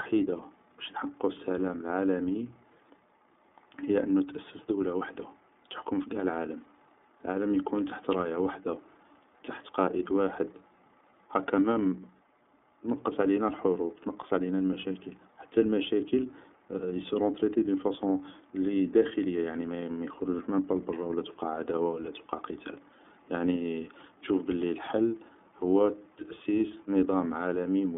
الوحيدة باش نحققو السلام العالمي هيا أنو تتأسس دولة واحدة تحكم في ڨاع العالم العالم يكون تحت راية واحدة تحت قائد واحد هكا مام تنقص علينا الحروب تنقص علينا المشاكل حتى المشاكل إل سورون تريتي دون فاصون لي داخلية يعني ما يخرجوش مامبا لبرا ولا توقع عداوة و لا توقع قتال يعني نشوف بلي الحل هو تأسيس نضام عالمي